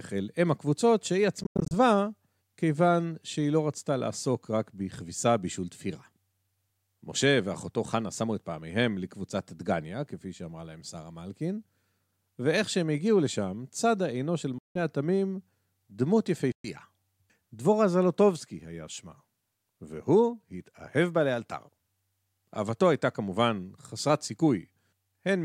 אל אם הקבוצות שהיא עצמה עזבה כיוון שהיא לא רצתה לעסוק רק בכביסה, בישול, תפירה. משה ואחותו חנה שמו את פעמיהם לקבוצת דגניה, כפי שאמרה להם שרה מלקין, ואיך שהם הגיעו לשם, צדה עינו של משה התמים דמות יפהפייה. דבורה זלוטובסקי היה שמה, והוא התאהב בה לאלתר. אהבתו הייתה כמובן חסרת סיכוי, הן